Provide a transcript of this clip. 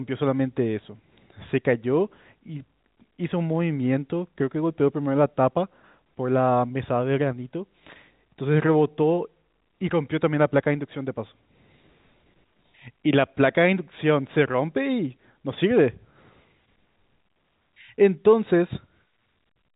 rompió solamente eso. Se cayó y hizo un movimiento, creo que golpeó primero la tapa por la mesada de granito Entonces rebotó y rompió también la placa de inducción de paso. Y la placa de inducción se rompe y no sirve. Entonces,